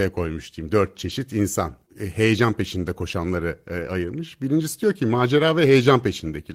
koymuş diyeyim. Dört çeşit insan e, heyecan peşinde koşanları e, ayırmış. Birincisi diyor ki macera ve heyecan peşindekiler.